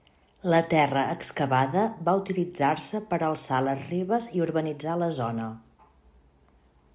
La terra excavada va utilitzar-se per a alçar les ribes i urbanitzar la zona.